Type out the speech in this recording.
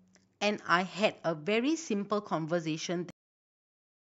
and I had a very simple conversation